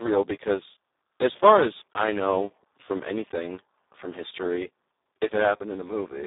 real because, as far as I know from anything from history, if it happened in a movie,